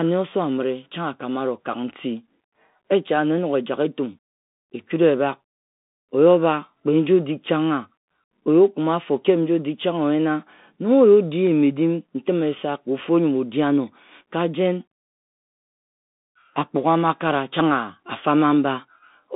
Anne oso amire chang akama wut okak nti. Echa ano enog ejak eten, ekwa ebak, oyi obha кре пji odig changha, Oji okume afo, Okep nji odig chang oyena, Nong oyi odi eyim-edin ntim esa ка ofu anyun odi-ano ka jen akpuga mma akara Chang afana mba.